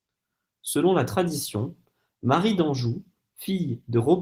Selon la tradition, Marie d'Anjou, fille de Robert